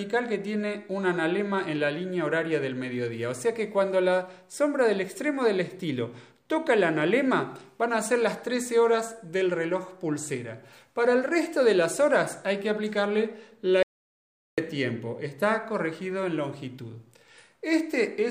vertical que tiene un analema en la línea horaria del mediodía, o sea que cuando la sombra del extremo del estilo toca el analema, van a ser las 13 horas del reloj pulsera. Para el resto de las horas hay que aplicarle la de tiempo, está corregido en longitud. Este